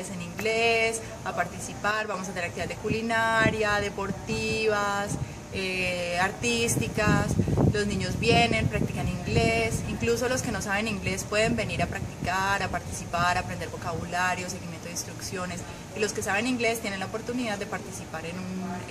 en inglés, a participar, vamos a tener actividades de culinaria, deportivas, eh, artísticas. Los niños vienen, practican inglés Incluso los que no saben inglés pueden venir a practicar, a participar, a aprender vocabulario, seguimiento de instrucciones. Y los que saben inglés tienen la oportunidad de participar en un